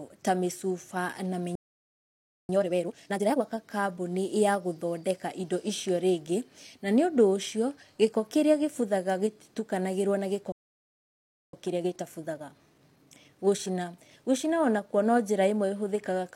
ta mĩcuba na mĩnyore werũ, na njĩra ya gwaka kambuni ya gũthondeka indo icio rĩngĩ, na nĩ ũndũ ũcio, gĩko kĩrĩa gĩbuthaga gĩtitukanagĩrwo na gĩko kĩrĩa gĩtabuthaga. Gũcina. Gũcina onakwo no njĩra ĩmwe ĩhũthĩkaga